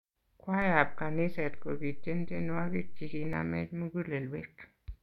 Kwaya ab kaniset kokitien tienwokik chi kinamech mugulewek